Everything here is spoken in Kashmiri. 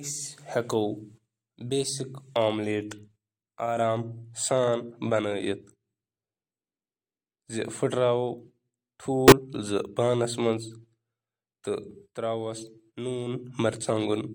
اکھ بُنیٲدی آملیٹ ریسپی چھِ حیران کرن وٲلۍ سہل- تۄہہِ چھِ پین، ٹھوٗل، تہٕ تھوڑا نوٗن تہٕ مرٕژ کوٹ کرنہٕ